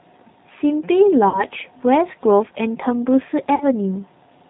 Simply Lodge West Grove and Tembusu Avenue